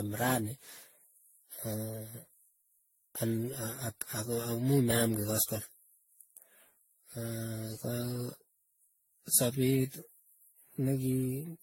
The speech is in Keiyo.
iam ranii ak muuch meam ki koskoleng ko sapet